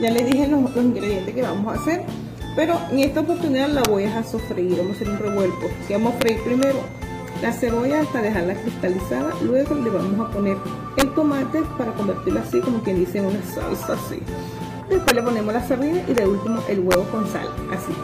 Ya les dije los, los, ingredientes que vamos a hacer, pero en esta oportunidad la voy a sofreír, vamos a hacer un revuelto. vamos a freír primero la cebolla hasta dejarla cristalizada, luego le vamos a poner el tomate para convertirlo así, como quien dice, en una salsa así. Después le ponemos la sardina y de último el huevo con sal. Así